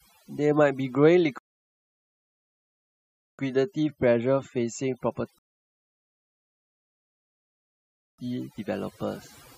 there might be growing liquidity pressure facing property developers